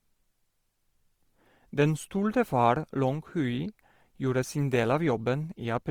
Den stolte far Long Hui gjorde sin del av jobben i